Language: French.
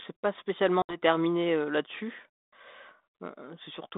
c'est pas spécialement déterminé euh, là-dessus. C'est surtout